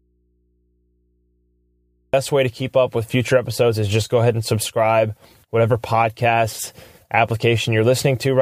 best way to keep up with future episodes is just go ahead and subscribe, whatever podcast application you're listening to